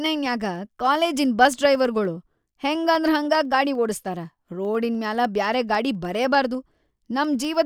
ಚೆನ್ನೈನ್ಯಾಗ ಕಾಲೇಜಿನ್‌ ಬಸ್‌ ಡ್ರೈವರ್‌ಗೊಳು ಹೆಂಗಂದ್ರ್‌ಹಂಗಾ ಗಾಡಿ ಓಡಸ್ತಾರ, ರೋಡಿನ್‌ ಮ್ಯಾಲ ಬ್ಯಾರೆ ಗಾಡಿ ಬರೇಬಾರ್ದು, ನಂ ಜೀವದ್‌